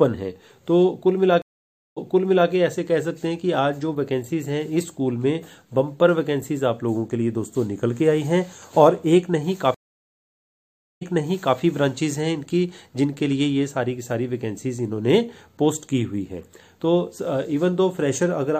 open है तो कुल मिला के ऐसे कह सकते हैं कि आज जो वैकेंसीज़ हैं इस स्कूल में बम्पर वैकेंसीज़ आप लोगों के लिए दोस्तों निकल के आई हैं और एक नहीं काफ़ी ब्रांचेज़ हैं इनकी जिनके लिए ये सारी की सारी वैकेंसीज़ इन्होंने पोस्ट की हुई है तो इवन दो फ्रेशर अगर